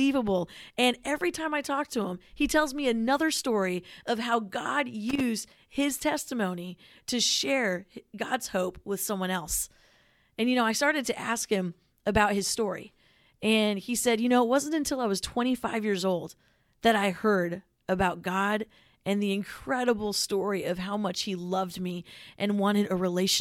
And every time I talk to him, he tells me another story of how God used his testimony to share God's hope with someone else. And, you know, I started to ask him about his story. And he said, You know, it wasn't until I was 25 years old that I heard about God and the incredible story of how much he loved me and wanted a relationship